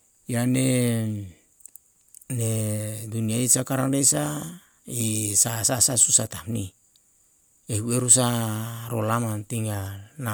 yane ne dunyai sakarang ne sa i sahasa sa susah tamni, ehu eru sa rolaman tinggal na